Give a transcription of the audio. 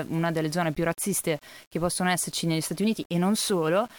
una delle zone più razziste che possono esserci negli Stati Uniti e non solo,